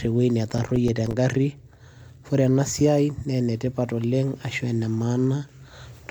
ewueji netarruoyie tengarri ore ena siai naa enetipat oleng ashu ene maana